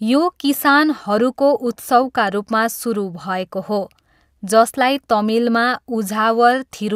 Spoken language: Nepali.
यो किसानहरूको उत्सवका रूपमा सुरु भएको हो, जसलाई तमिलमा उझावर